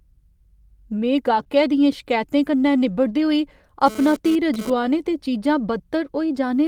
में गाह्‌कै दियें शकैतें कन्नै निब्बड़दे होई अपना धीरज गुआने ते चीजां बद्तर होई जाने